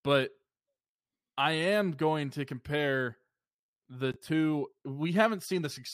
but I am going to compare the two. We haven't seen the